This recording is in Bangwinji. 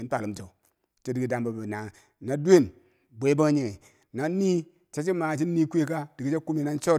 twallum cho chodike dambo mene no duwen bwe Bangjinghe non ni cha chi ma chin nii kwuye ka dike cho kummeu non cho